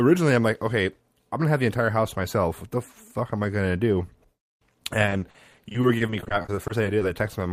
Originally, I'm like, okay, I'm gonna have the entire house myself. What the fuck am I gonna do? And you were giving me crap. So the first thing I did is I texted my